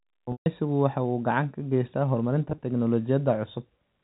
Kalluumaysigu waxa uu gacan ka geystaa horumarinta tignoolajiyada cusub.